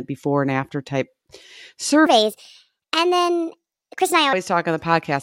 before and after type surveys. And then Chris and I always talk on the podcast